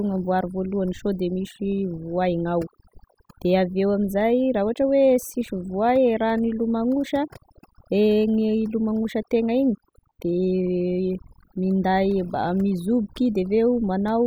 gn'amboariko voalohany sode misy voay gnao de aveo amzay raha ohatry hoe sisy voay gne ragno hilomagnosa e gne hilomagnosategna igny da minday mizoboky de aveo magnao